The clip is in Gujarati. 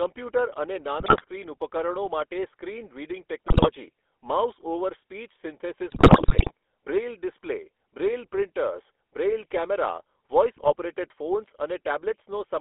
કમ્પ્યુટર અને નાના સ્ક્રીન ઉપકરણો માટે screen reading technology, mouse over speech synthesis browsing, braille display, braille printers, braille camera, voice operated phones અને ટેબ્લેટ્સનો